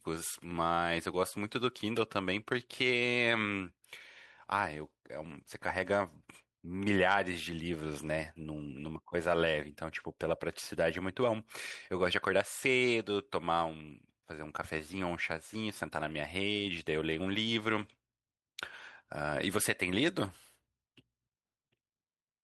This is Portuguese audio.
mas eu gosto muito do Kindle também porque hum, ah, eu, é um- você carrega milhares de livros, né, num- numa coisa leve. Então, tipo, pela praticidade é muito bom. Eu gosto de acordar cedo, tomar um, fazer um cafezinho ou um chazinho, sentar na minha rede, daí eu leio um livro. Ah, e você tem lido?